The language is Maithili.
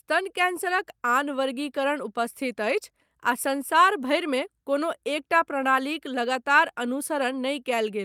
स्तन कैंसरक आन वर्गीकरण उपस्थित अछि आ संसार भरिमे कोनो एकटा प्रणालीक लगातार अनुसरण नहि कयल गेल